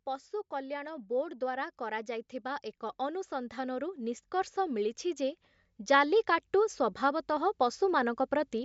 ପଶୁ କଲ୍ୟାଣ ବୋର୍ଡ଼ ଦ୍ଵାରା କରାଯାଇଥିବା ଏକ ଅନୁସନ୍ଧାନରୁ ନିଷ୍କର୍ଷ ମିଳିଛି ଯେ. ଜାଲିକାଟ୍ଟୁ ସ୍ଵଭାବତଃ ପଶୁମାନଙ୍କ ପ୍ରତି